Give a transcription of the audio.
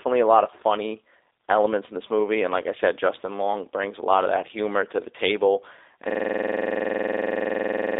definitely a lot of funny elements in this movie. And like I said, Justin Long brings a lot of that humor to the table and